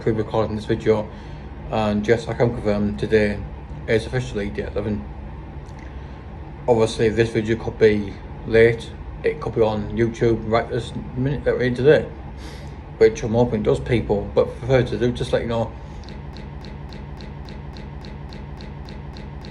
pre-recording this video and yes, I can confirm today is officially day 11. Obviously this video could be late, it could be on YouTube right this minute that we're in today which I'm hoping does people but for further to do, just let you know Wi-Fi